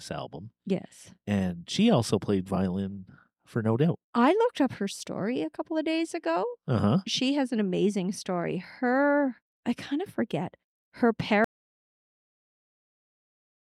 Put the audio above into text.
album. Yes. And she also played violin for No Doubt. I looked up her story a couple of days ago. Uh-huh. She has an amazing story. Her, I kind of forget, her parents